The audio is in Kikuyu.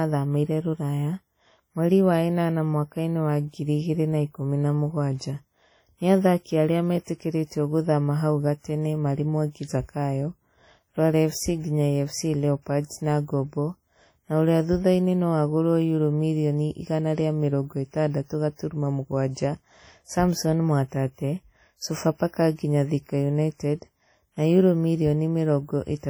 mathamĩire Ruraya - mweri wa ĩnana mwaka-inĩ wa ngiri ĩgĩrĩ na ikũmi na mũgwanja, nĩ athaki arĩa metĩkĩrĩtio gũthama hau gatene marĩ Mwangi Zakayo [ Rware FC nginya AFC Leorpards] na ngombo, na ũrĩa thutha-inĩ no agũrwo yurũ mirioni igana rĩa mĩrongo ĩtandatũ gaturuma mũgwanja, Samson Mwatate [Sofapaka nginya Thika United] na yũrũ mirioni mĩrongo ĩtatũ